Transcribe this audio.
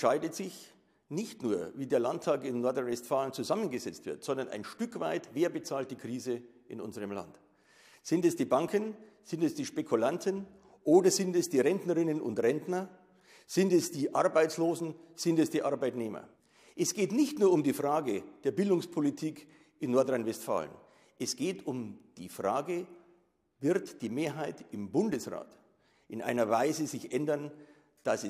entscheidet sich nicht nur, wie der Landtag in Nordrhein-Westfalen zusammengesetzt wird, sondern ein Stück weit, wer bezahlt die Krise in unserem Land. Sind es die Banken, sind es die Spekulanten oder sind es die Rentnerinnen und Rentner, sind es die Arbeitslosen, sind es die Arbeitnehmer? Es geht nicht nur um die Frage der Bildungspolitik in Nordrhein-Westfalen. Es geht um die Frage, wird die Mehrheit im Bundesrat in einer Weise sich ändern, dass